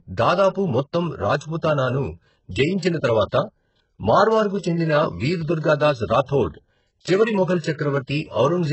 దాదాపు మొత్తం రాజ్పుతానాను జయించిన తర్వాత, మార్వార్కు చెందిన వీర్ దుర్గాదాస్ రాథోడ్ చివరి మొఘల్ చక్రవర్తి ఔరంగజేబు